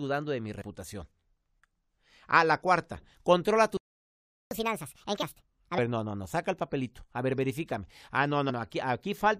dudando de mi reputación. Ah, la cuarta, controla tus finanzas. ¿En qué gastaste? A ver, no, no, no, saca el papelito. A ver, verifícame. Ah, no, no, no, aquí, aquí, faltan,